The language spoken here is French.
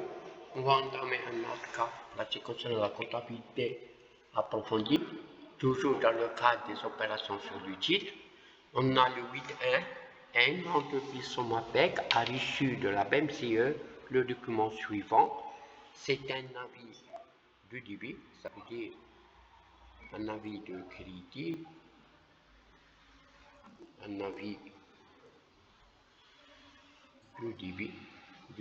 On va entamer un autre cas, la qui concerne la comptabilité approfondie, toujours dans le cadre des opérations sur le titre. On a le 8 8R, un entreprise Somapec a reçu de la BMCE le document suivant. C'est un avis du débit, ça veut dire un avis de crédit, un avis le débit